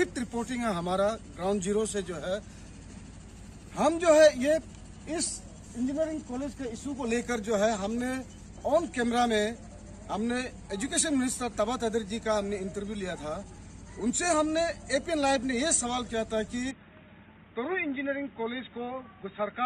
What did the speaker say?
fifth reporting है हमारा ground zero से जो है हम जो है ये इस इंजीनियरिंग कॉलेज के इशू को लेकर जो है हमने ऑन कैमरा में हमने एजुकेशन मिनिस्टर तबा तदर जी का हमने इंटरव्यू लिया था उनसे हमने एपीएन लाइव ने ये सवाल किया था कि तरु इंजीनियरिंग कॉलेज को सरकार